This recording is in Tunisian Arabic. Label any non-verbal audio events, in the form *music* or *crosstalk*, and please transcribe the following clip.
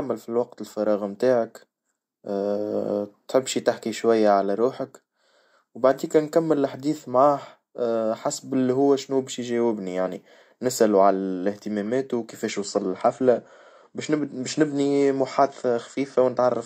في الوقت الفراغ متاعك؟ *hesitation* تحب شي تحكي شوية على روحك؟ وبعد كيكا نكمل الحديث معاه *hesitation* حسب اللي هو شنو باش يجاوبني يعني، نسألو على اهتماماته وكيفيش وصل للحفلة باش نب- باش نبني *hesitation* محادثة خفيفة ونتعرف